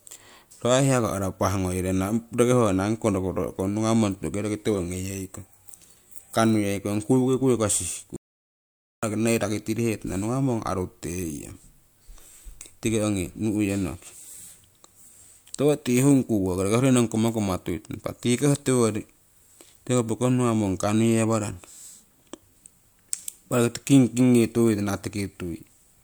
Ro ai hiako arapah ngoirana roki ho anagi korokorokong gnugamong tuuhki roki tiwo ngoyiekong kanuyeikong kukikuiiko shihikung roki noii rakiteihetana ngnugamong arutieyong tkiki ongii nuiyonoki tiwotihungku woki roki hoyorinong kumakuma tuitukana impa tikokoh tiwori tii hopokong nugamong kanuyewarana impa roki kingkingii tuiitana tkiki tuii